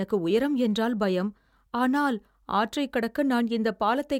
எனக்கு உயரம் என்றால் பயம், ஆனால், ஆற்றைக் கடக்க நான் இந்தப் பாலத்தைக்